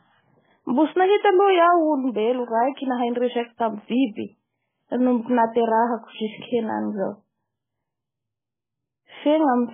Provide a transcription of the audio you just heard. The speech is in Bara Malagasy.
mbo tsy nahita aoha iaho olombelo ndaraiky nahay niresaky tamin'ny bibinanomboky nahaterahako jusque heneny zao fe ngamin'ny